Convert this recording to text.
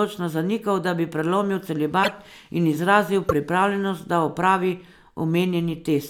odločno zanikal, da bi prelomil celibat, in izrazil pripravljenost, da opravi omenjeni